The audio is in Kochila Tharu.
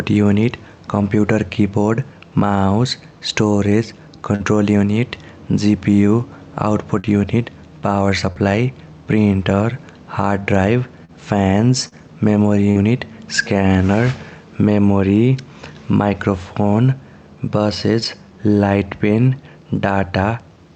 unit, computer keyboard, mouse, storage, control unit, GPU, output unit, power supply, printer, hard drive, fans, memory unit, scanner, memory, microphone, buses, light pen, data